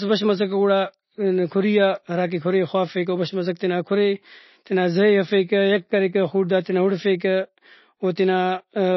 بش مسکہ گڑا کُھریئاہراکہ کُھرے خوافیکہ بش مسکہ تینا کُھرے تینا زئے ہرفیکہ یکہ کریکہ خوڑدہ غاتے تینا ہُڑفیکہ او تینا